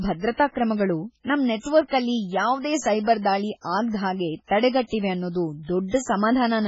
ಭದ್ರತಾ ಕ್ರಮಗಳು ನಮ್ ನೆಟ್‌ವರ್ಕಲ್ಲಿ ಯಾವ್ದೇ ಸೈಬರ್‌ ದಾಳಿ ಆಗ್ದ್‌ಹಾಗೆ ತಡೆಗಟ್ಟಿವೆ ಅನ್ನೋದು ದೊಡ್ಡ್‌ ಸಮಾಧಾನ